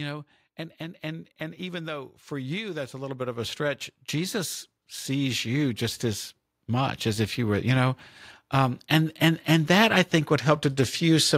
you know, and and and and even though for you that's a little bit of a stretch, Jesus sees you just as much as if you were, you know, um, and and and that I think would help to diffuse some